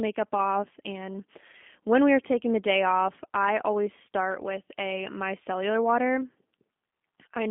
makeup off and when we are taking the day off, I always start with a micellar water I